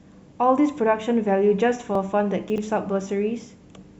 all this production value just for a fund that gives out bursaries